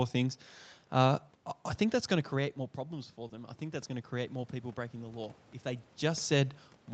things, uh, I think that's going to create more problems for them. I think that's going to create more people breaking the law. If they just said